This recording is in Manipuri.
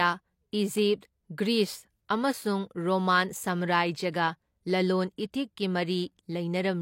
ꯏꯖꯤꯞꯠ, ꯒ꯭ꯔꯤꯁ ꯑꯃꯁꯨꯡ ꯔꯣꯃꯥꯟ ꯁꯥꯝꯔꯥꯖ꯭ꯌꯒ ꯂꯂꯣꯟ ꯏꯇꯤꯛꯀꯤ ꯃꯔꯤ ꯂꯩꯅꯔꯝꯃꯤ꯫